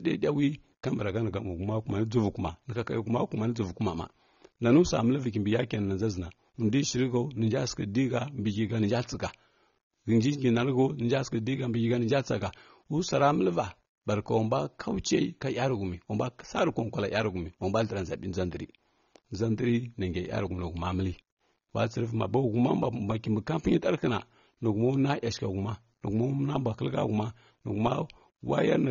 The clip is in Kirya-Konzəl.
ɗeɗui kumbrahənihuma kumrani shivukuma nihahehuma kumani ghivukuma-mbaa nanusua məlivi kimbi yake na nanjasi na ndui shiri hau ninja sikhə dihə bihəi hə ninja tsihə hənji ngi nani nəu ninja sikhədihə bihehə ninja tsaha ulusuara məkikaa barha ulambua kau che ka yarukə umi ulambuwa sari ko kula yari humi wa mbua ndra nʒa ndri nʒə ndr na nzga yaruhumi nihuma məli watsirivi mba bo huma mbua kimbi kampinyi adrhina nihuma nua ashikhə huma nihuma nuu mba hilika huma nihuma wayarni